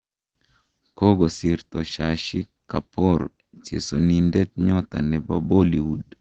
Kogosirto Shashi Kapoor chesonindet Nyota nebo Boollywood.